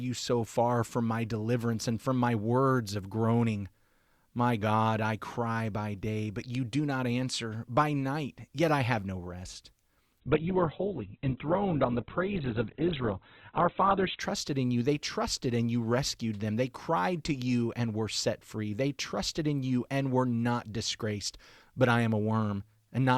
you so far from my deliverance and from my words of groaning? My God, I cry by day, but you do not answer, by night, yet I have no rest. But you are holy, enthroned on the praises of Israel. Our fathers trusted in you. They trusted and you rescued them. They cried to you and were set free. They trusted in you and were not disgraced. But I am a worm and not